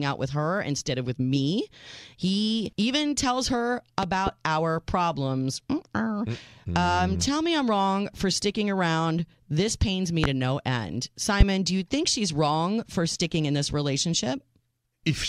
out with her instead of with me. He even tells her about our problems. Um, tell me I'm wrong for sticking around. This pains me to no end. Simon, do you think she's wrong for sticking in this relationship? if